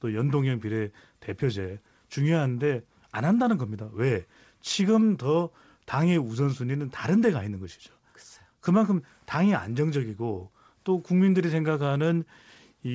또 연동형 비례 대표제 중요한데 안 한다는 겁니다. 왜? 지금 더 당의 우선순위는 다른 데가 있는 것이죠. 글쎄요. 그만큼 당이 안정적이고 또 국민들이 생각하는